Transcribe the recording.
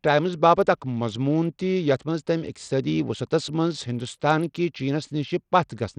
Times باپتھ اكھ مضمون تہِ یتھ منز تمہِ اِقتصٲدی وُصعتس منز ہِندوستان كہِ چینس نِشہِ پتھ